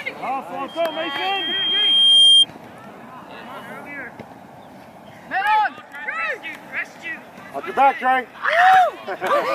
Off, off, go, Mason. Off your back, Trey.